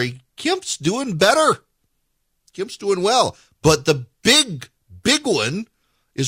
Kemp's doing better. Kemp's doing well. But the big big one is